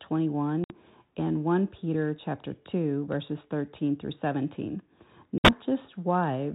21, and 1 Peter chapter 2 verses 13 through 17. Not just wives,